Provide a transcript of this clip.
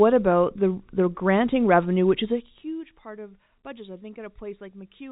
what about the, the granting revenue, which is a huge part of budgets. I think at a place like MacEwan,